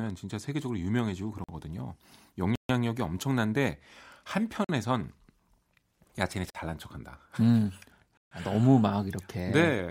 진짜 세계적으로 유명해지고 그러거든요. 영향력이 엄청난데 한편에선 야 쟤네 잘난 척한다. 음, 아, 너무 막 이렇게. 네.